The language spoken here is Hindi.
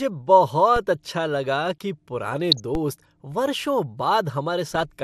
बहुत अच्छा लगा कि पुराने दोस्त वर्षों बाद हमारे साथ